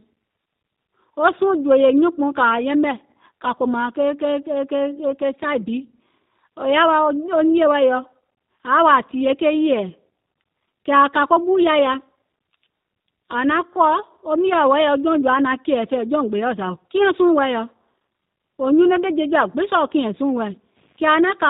wo suùŋ jòèyè nyuùnkpùuŋ kȧa yɛmɛ̀, kȧ kòmȧŋ ke sai bi, è yaȧ wa wo nìe wɛɛ̀ yɔ, ȧŋ yaȧ wa ȧŋ tìyèe ke yɛ̀ɛ̀, kɛ̀ ȧ kȧ ko ɓù yaȧ ya, ȧŋ naŋ kɔ̀, wo nìeɔ̀ hɛ̀ɛ yɔ, wo jɔùŋ jɔ̀ȧa naŋ kɛ̀ɛ̀fɛ̀ɛ̀, jɔùŋ gbeeɔ̀ zȧ kiɛ̀ŋ suùŋ wɛɛ̀ yɔ, wò nyuno nɛ̀ŋje jɔa gbiŋ sɔɔ̀ wo kìɛ̀ŋ suùŋ wɛɛ̀, kɛ̀ ȧŋ naȧŋ kà